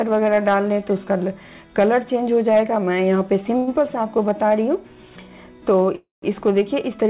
वगैरह डाल लें तो उसका कलर चेंज हो जाएगा मैं यहाँ पर सिंपल सा आपको बता रही हूँ तो इसको देखिए इस